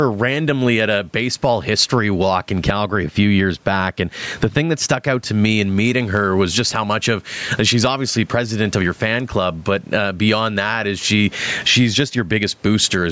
randomly at a baseball history walk in Calgary a few years back. And the thing that stuck out to me in meeting her was just how much of she's obviously president of your fan club, but uh, beyond that, is she she's just your biggest booster as